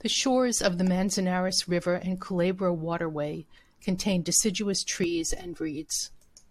The shores of the Manzanares River and Culebro Waterway contain deciduous trees and reeds.